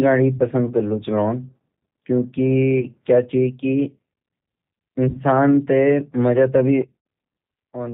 गाड़ी पसंद करलु छलौंड क्युकी क्या ची की इंसान ते मज़ा तभी औन्दु